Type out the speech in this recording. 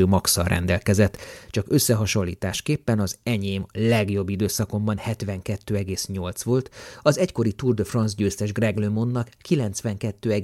max rendelkezett, csak összehasonlításképpen az enyém legjobb időszakomban 72,8 volt, az egykori Tour de France győztes Greg LeMondnak